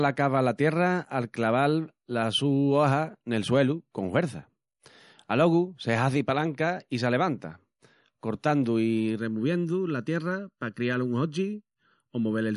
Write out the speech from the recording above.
pala cava la tierra al claval la su oja nel suelu con huerça, alogu se hazi palanca i s'alevanta, cortandu i removiendu la tierra pa crial un hochi o movel el